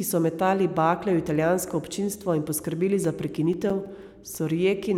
ki so metali bakle v italijansko občinstvo in poskrbeli za prekinitev, so Rijeki